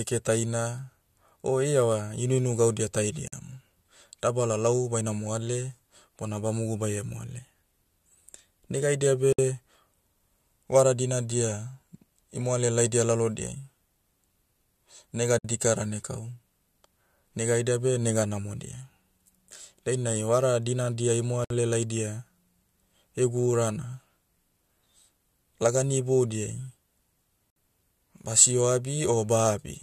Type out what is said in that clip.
keke taina, o iava, inuinu gaudia taidia mo. Dabalao lau baina moale, bona bamogu baie moale. Nega haidia beh, vara dinadia, imoale laidia lalodiai, nega dika dan ekaum. Nega haidia beh nega namodia. Dainai vara dina dia imoale laidia, egu ura na, lagani iboudiai, basio abi o ba abi.